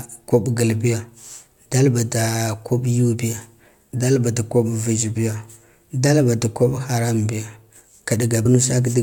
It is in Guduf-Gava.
kob gilbiyo dal bada kab gubiya dalba da koɓ vizhigo dalba da haram biya kaɗga nusa ka